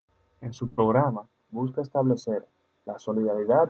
En su programa, busca establecer "la solidaridad